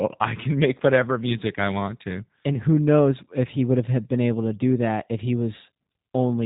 I can make whatever music I want to. And who knows if he would have been able to do that if he was only